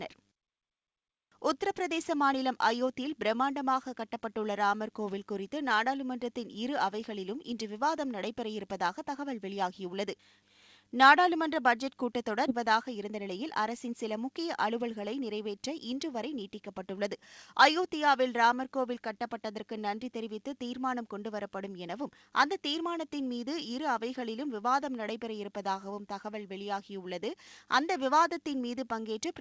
உத்தரப்பிரதேச மாநிலம் அயோத்தியில் பிரம்மாண்டமாக கட்டப்பட்டுள்ள ராமர் கோவில் குறித்து நாடாளுமன்றத்தின் இரு அவைகளிலும் இன்று விவாதம் நடைபெற இருப்பதாக தகவல் வெளியாகியுள்ளது நாடாளுமன்ற பட்ஜெட் கூட்டத்தொடர் நிறைவடைவதாக இருந்த நிலையில் அரசின் சில முக்கிய அலுவல்களை நிறைவேற்ற இன்று வரை நீட்டிக்கப்பட்டுள்ளது அயோத்தியாவில் ராமர் கோவில் கட்டப்பட்டதற்கு நன்றி தெரிவித்து தீர்மானம் கொண்டுவரப்படும் எனவும் அந்த தீர்மானத்தின் மீது இரு அவைகளிலும் விவாதம் நடைபெற இருப்பதாகவும் தகவல் வெளியாகியுள்ளது அந்த விவாதத்தின் மீது பங்கேற்று